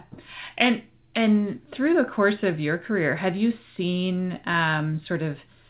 And and through the course of your career, have you seen um, sort of